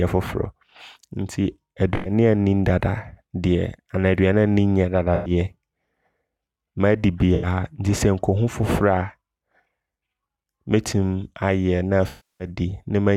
foforɔ. Nti aduane a nnim dada deɛ anaa aduane nnim yɛ dada deɛ maadi biaa. Nti sɛ nkɔhu foforɔ a mɛtim ayɛ na madi ne